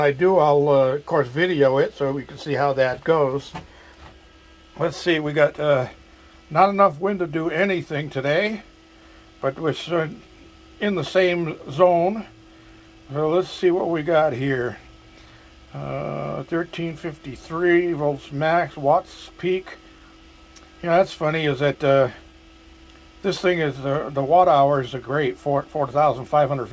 I do, I'll, uh, of course, video it so we can see how that goes. Let's see, we got uh, not enough wind to do anything today, but we're in the same zone. So let's see what we got here. Uh, 1353 volts max, watts peak. Yeah, that's funny is that uh, this thing is the, the watt hours are great, 4,556